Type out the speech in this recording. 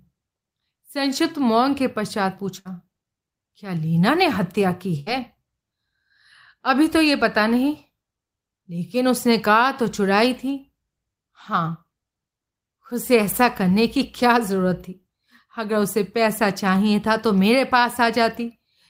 संक्षिप्त मौन के पश्चात पूछा क्या लीना ने हत्या की है अभी तो ये पता नहीं लेकिन उसने कहा तो चुराई थी हाँ उसे ऐसा करने की क्या ज़रूरत थी अगर उसे पैसा चाहिए था तो मेरे पास आ जाती